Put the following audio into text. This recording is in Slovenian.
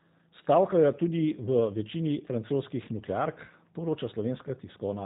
Stavkajo tudi v večini francoskih nukleark, poroča Slovenska tiskovna